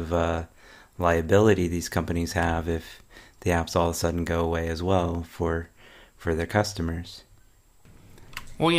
uh, liability these companies have if the apps all of a sudden go away as well for for their customers well